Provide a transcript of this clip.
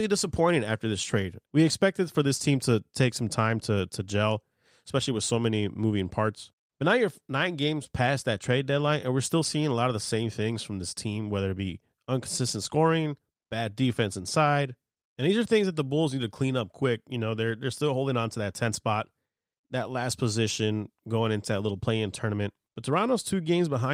disappointing after this trade. We expected for this team to take some time to to gel, especially with so many moving parts. But now you're nine games past that trade deadline, and we're still seeing a lot of the same things from this team, whether it be inconsistent scoring, bad defense inside, and these are things that the Bulls need to clean up quick. You know, they're they're still holding on to that 10 spot, that last position going into that little play-in tournament. But Toronto's two games behind